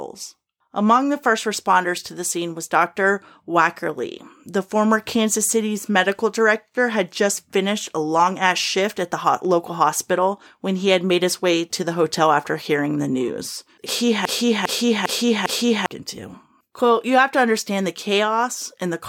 puddles. Among the first responders to the scene was Dr. Waeckerle. The former Kansas City's medical director had just finished a long ass shift at the local hospital when he had made his way to the hotel after hearing the news. He had into. Quote, you have to understand the chaos and the